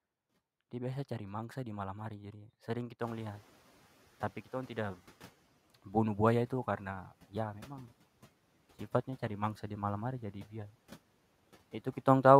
dia biasa cari mangsa di malam hari jadi sering kitong lihat. Tapi kitong bunuh buaya itu karena memang sifatnya cari mangsa di malam hari jadi biar. Itu kitong tahu